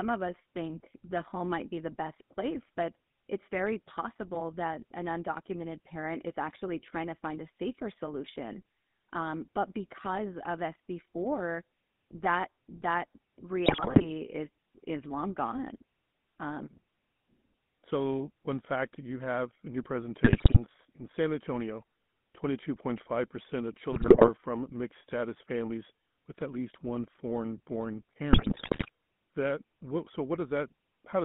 of us think the home might be the best place, but it's very possible that an undocumented parent is actually trying to find a safer solution. Um, but because of SB4, that that reality is is long gone. Um, so, one fact you have in your presentations in San Antonio, 22.5% of children are from mixed status families with at least one foreign born parent. That so what does that how does